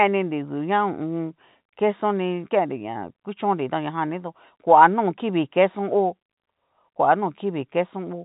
kennrini oña ho o on. queso ni kenri ña kuchónnri ta ña jan ni tó koa no kivi queso ho, koa no kivii queso hó,